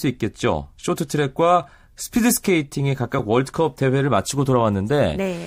있겠죠. 쇼트트랙과 스피드 스케이팅에 각각 월드컵 대회를 마치고 돌아왔는데 네.